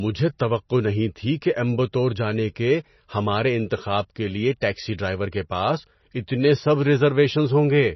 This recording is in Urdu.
مجھے توقع نہیں تھی کہ امبتور جانے کے ہمارے انتخاب کے لیے ٹیکسی ڈرائیور کے پاس اتنے سب ریزرویشنز ہوں گے۔